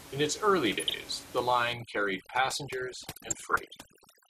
In its early days the line carried passengers and freight.